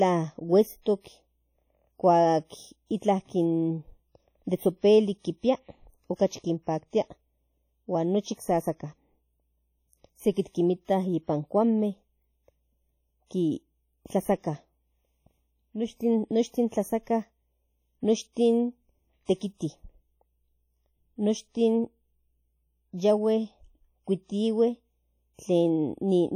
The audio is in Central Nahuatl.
iklan huestok kuak iklan de zhopelik kinpia okachi kin paktia huan nochi sasaka seki kinikta nipan kuanme kitlasaka noshtin tlasaka noshtin tekiti noshtin yahue kitihue